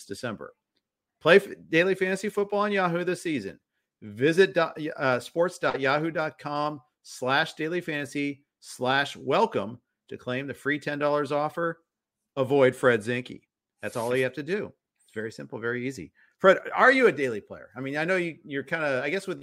December. Play daily fantasy football on Yahoo this season. Visit uh, sports.yahoo.com slash daily fantasy slash welcome to claim the free $10 offer avoid Fred Zinkie. That's all you have to do. It's very simple, very easy. Fred, are you a daily player? I mean, I know you, you're kind of, I guess with